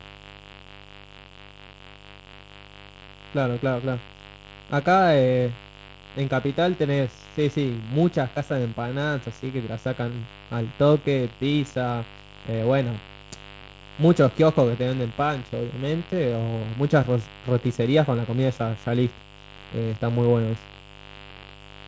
Claro, claro, claro. Acá eh, en Capital tenés, sí, sí, muchas casas de empanadas, así que te las sacan al toque, pizza, eh, bueno, muchos kioscos que te venden pancho, obviamente, o muchas ro- roticerías con la comida ya, ya lista. Eh, está muy bueno eso.